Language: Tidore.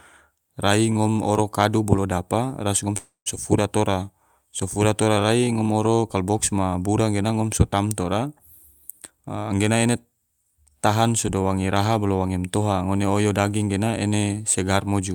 rai ngom oro kadu bolo dapa ras ngom so fura tora, so fura tora rai ngom oro kalabox ma bura gena ngom so tam tora anggena ene tahan sodo waange raha bolo wange romtoha ngone oyo daging gena ene segar moju